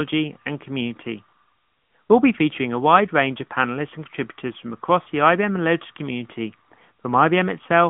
technology, and community. We'll be featuring a wide range of panelists and contributors from across the IBM and Lotus community, from IBM itself